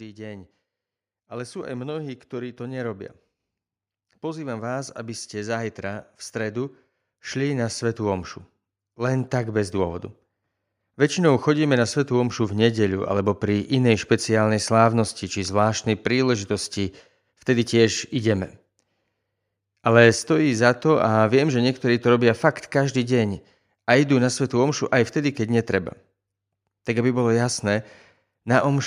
deň, ale sú aj mnohí, ktorí to nerobia. Pozývam vás, aby ste zajtra, v stredu, šli na Svetú Omšu. Len tak bez dôvodu. Väčšinou chodíme na svetu Omšu v nedeľu alebo pri inej špeciálnej slávnosti či zvláštnej príležitosti, vtedy tiež ideme. Ale stojí za to a viem, že niektorí to robia fakt každý deň – a idú na svetú omšu aj vtedy, keď netreba. Tak aby bolo jasné, na